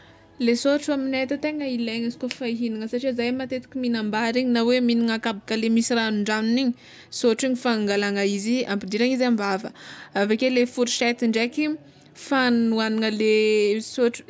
Le sotro aminay atô tegna ilaigna izy kôfa mihignagna satria matetiky mihignam-bary igny na mihignana kabaka le misy ranondranony igny sotro igny fangalana izy igny ampidirana izy am-bava, aveke le fourchety ndreky fanohagnana le sotro